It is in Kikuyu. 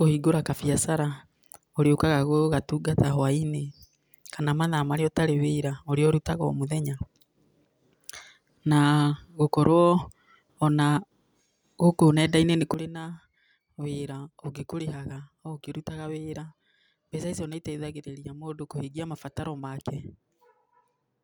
kũhingũra kabiacara, ũrĩũkaga gũgatungata hwainĩ, kana mathaa marĩa ũtarĩ wĩra ũrĩa ũrutaga o mũthenya. Na gũkorwo ona gũkũ nenda-inĩ nĩ kũrĩ na mawĩra ũngĩkũrĩhaga o ũkirutaga wĩra. Mbeca ici nĩ iteithagĩrĩria mũndũ kũhingia mabataro make.